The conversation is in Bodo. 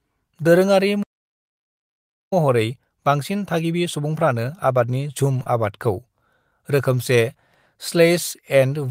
"दोरोङारि महरै, बांसिन थागिबि सुबुंफ्रानो आबादनि झूम आदबखौ (रोखोमसे स्लैश-एन्ड-बार्न)